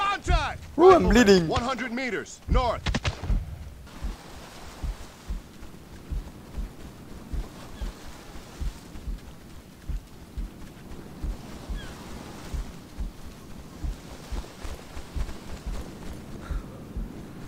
Contact! Ooh, I'm bleeding. 100 meters, north.